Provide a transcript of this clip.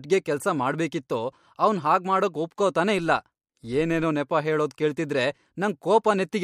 ಒಟ್ಗೆ ಕೆಲ್ಸ ಮಾಡ್ಬೇಕಿತ್ತೋ ಅವ್ನ್ ಹಾಗ್ಮಾಡೋಕ್ ಒಪ್ಕೊತಾನೇ ಇಲ್ಲ, ಏನೇನೋ ನೆಪ ಹೇಳೋದ್ ಕೇಳ್ತಿದ್ರೆ ನಂಗ್ ಕೋಪ